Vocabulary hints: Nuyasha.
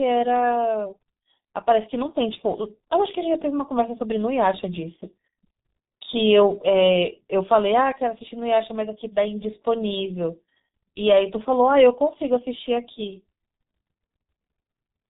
era. Ah, Parece que não tem, tipo, eu acho que a gente já teve uma conversa sobre Nuyasha disso. Que eu, é, eu falei, ah, quero assistir Nuyasha, mas aqui dá indisponível. E aí tu falou, ah, eu consigo assistir aqui.